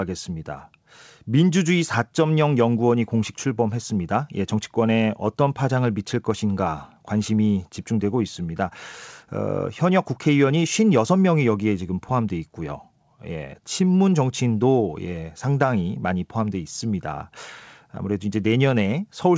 이어가겠습니다. 민주주의 4.0 연구원이 공식 출범했습니다. 예, 정치권에 어떤 파장을 미칠 것인가 관심이 집중되고 있습니다. 어, 현역 국회의원이 56명이 여기에 지금 포함돼 있고요. 예, 친문 정치인도 예, 상당히 많이 포함돼 있습니다. 아무래도 이제 내년에 서울시장,